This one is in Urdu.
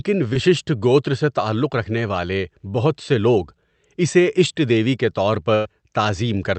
لیکن وششٹھ گوترا سے تعلق رکھنے والے بہت سے لوگ اسے اشتہ دیوی کے طور پر تعظیم کرتے